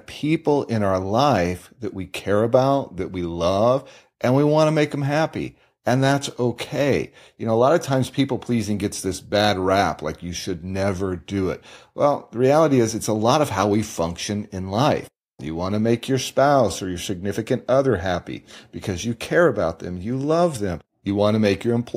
people in our life that we care about, that we love, and we want to make them happy and that's okay. You know, a lot of times people pleasing gets this bad rap, like you should never do it. Well, the reality is, it's a lot of how we function in life. You want to make your spouse or your significant other happy because you care about them, you love them. You want to make your